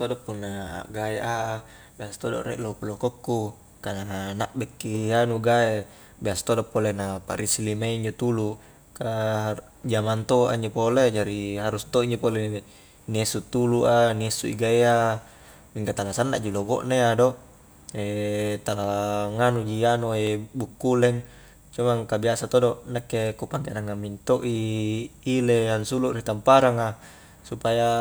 todo' punna akgae a biasa todo riek loko-lokokku, ka na abbe ki anu gae, biasa todo pole na pakrisilimayya injo tulu', ka jamang to a injo pole jari harus to injo pole ni essu tulu a, ni essu i gae a mingka tala sanna ji loko' na iya do tala nganu ji anu bukkuleng, cumang ka biasa todo' nakke ku ngerangngang mento' i ile ansulu ri tamparanga supaya